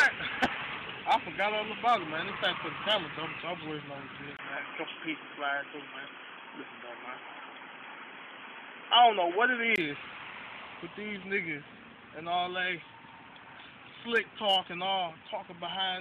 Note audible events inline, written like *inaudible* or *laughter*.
*laughs* I forgot all about it, man. This time for the camera, though. I'm worried about this, man. A couple pieces flying through, man. Listen, though, man. I don't know what it is but these niggas and all that slick talk and all talking behind